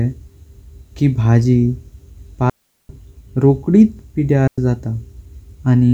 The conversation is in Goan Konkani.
की भाजी। फळ रोखदीच पीड्यार जाता आणि